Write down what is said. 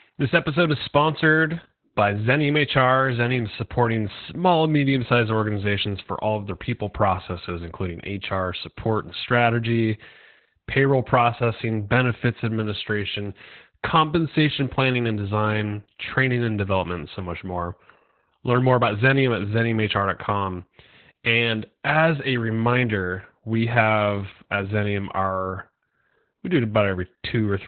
This episode is sponsored by Xenium HR. Xenium is supporting small and medium sized organizations for all of their people processes, including HR support and strategy, payroll processing, benefits administration, compensation planning and design, training and development, and so much more. Learn more about Xenium at xeniumhr.com. And as a reminder, we have at Xenium our we do it about every two or